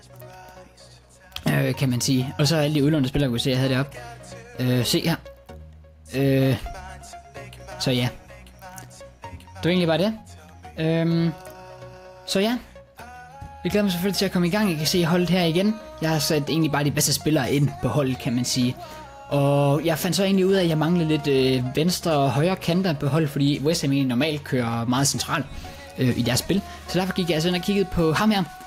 øh, kan man sige. Og så alle de udlånede spillere, kunne I se, jeg havde det op. Øh, se her. Øh, så ja. Det var egentlig bare det. Øhm, så ja. Vi glæder mig selvfølgelig til at komme i gang. I kan se holdet her igen. Jeg har sat egentlig bare de bedste spillere ind på holdet, kan man sige. Og jeg fandt så egentlig ud af, at jeg manglede lidt øh, venstre og højre kanter på holdet, fordi West Ham normalt kører meget centralt øh, i deres spil. Så derfor gik jeg altså ind og kiggede på ham her,